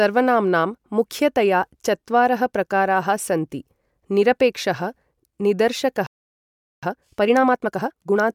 सर्वनाम्नां मुख्यतया चत्वारः प्रकाराः सन्ति निरपेक्षः, निदर्शकः, परिमाणात्मकः,